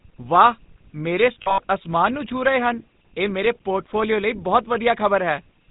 ਵਾਹ, ਮੇਰੇ ਸਟਾਕ ਅਸਮਾਨ ਨੂੰ ਛੂਹ ਰਹੇ ਹਨ! ਇਹ ਮੇਰੇ ਪੋਰਟਫੋਲੀਓ ਲਈ ਬਹੁਤ ਵਧੀਆ ਖ਼ਬਰ ਹੈ।